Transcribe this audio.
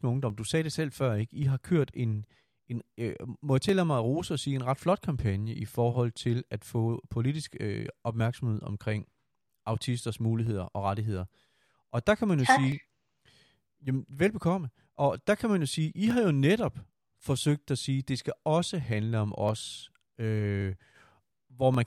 Ungdom, du sagde det selv før, ikke? I har kørt en, en øh, må jeg tillade mig at rose og sige, en ret flot kampagne i forhold til at få politisk øh, opmærksomhed omkring autisters muligheder og rettigheder. Og der kan man jo tak. sige, Jamen, velbekomme. Og der kan man jo sige, I har jo netop forsøgt at sige, at det skal også handle om os. Øh, hvor man